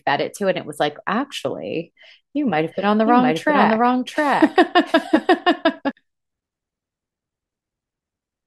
fed it to and it was like, actually, you might have been on the wrong track.